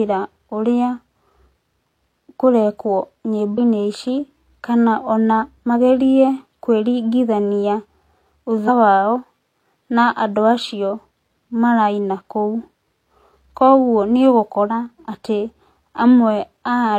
ũrĩa kũrekwo nyĩmbo-inĩ ici. Kana ona magerie kwĩringithania ũthaka wao na andũ acio maraina kũu. Koguo nĩ ũgũkora atĩ amwe a